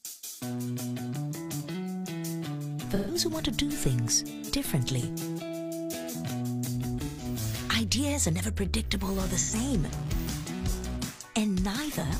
For those who want to do things differently. Ideas are never predictable or the same. And neither